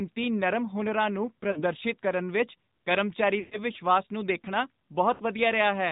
ਕੀਮਤੀ ਨਰਮ ਹੁਨਰਾਂ ਨੂੰ ਪ੍ਰਦਰਸ਼ਿਤ ਕਰਨ ਵਿੱਚ ਕਰਮਚਾਰੀ ਵਿਸ਼ਵਾਸ ਨੂੰ ਦੇਖਣਾ ਬਹੁਤ ਵਧੀਆ ਰਿਹਾ ਹੈ।